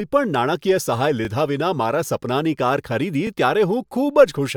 કોઈપણ નાણાકીય સહાય લીધા વિના મારા સપનાની કાર ખરીદી ત્યારે હું ખૂબ જ ખુશ